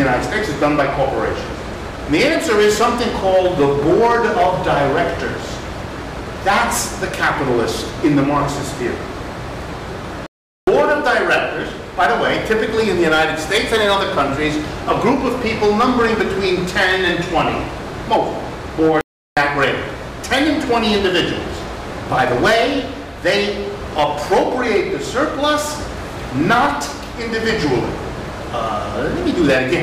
United States is done by corporations. And the answer is something called the board of directors. That's the capitalist in the Marxist theory. board of directors, by the way, typically in the United States and in other countries, a group of people numbering between 10 and 20, most boards that grade. 10 and 20 individuals. By the way, they appropriate the surplus, not individually. Uh, let me do that